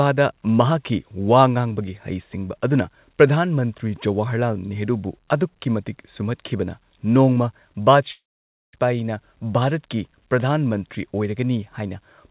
ꯁꯚꯥꯗ ꯃꯍꯥꯛꯀꯤ ꯋꯥ ꯉꯥꯡꯕꯒꯤ ꯍꯩꯁꯤꯡꯕ ꯑꯗꯨꯅ ꯄ꯭ꯔꯙꯥꯟ ꯃꯟꯇ꯭ꯔꯤ ꯖꯋꯥꯍꯔꯂꯥꯜ ꯅꯦꯍꯔꯨꯕꯨ ꯑꯗꯨꯛꯀꯤ ꯃꯇꯤꯛ ꯁꯨꯝꯍꯠꯈꯤꯕꯅ ꯅꯣꯡꯃ ꯚꯥꯖꯄꯥꯌꯤꯅ ꯚꯥꯔꯠꯀꯤ ꯄ꯭ꯔꯙꯥꯟ ꯃꯟꯇ꯭ꯔꯤ ꯑꯣꯏꯔꯒꯅꯤ ꯍꯥꯏꯅ